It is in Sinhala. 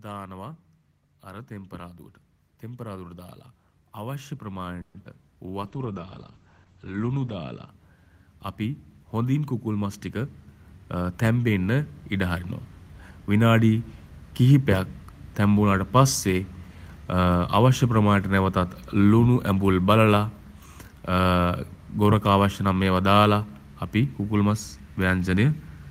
දානවා අර තෙම්පරාදුවට. තෙම්පරාදුවට දාලා අවශ්‍ය ප්‍රමාණයට වතුර දාලා ලුණු දාලා අපි හොඳින් කුකුල් මස් ටික තැම්බෙන්න ඉඩ හරිනවා. විනාඩි කිහිපයක් තැම්බුනාට පස්සේ අවශ්‍ය ප්‍රමාණයට නැවතත් ලුණු ඇඹුල් බලලා ගොරකා අවශ්‍ය නම් ඒවා දාලා අපි කුකුල් මස් වෑංජනය